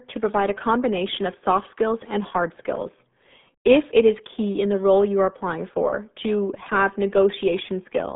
to provide a combination of soft skills and hard skills. If it is key in the role you are applying for to have negotiation skills,